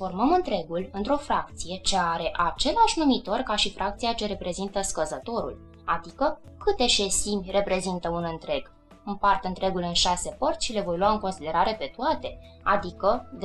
întregul într-o fracție ce are același numitor ca și fracția ce reprezintă scăzătorul, adică câte șesimi reprezintă un întreg. Împart întregul în șase părți și le voi lua în considerare pe toate, adică